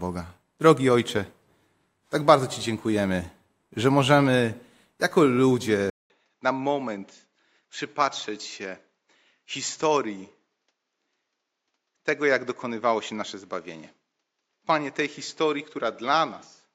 Boga. Drogi Ojcze, tak bardzo Ci dziękujemy, że możemy jako ludzie na moment przypatrzeć się historii tego, jak dokonywało się nasze zbawienie. Panie, tej historii, która dla nas,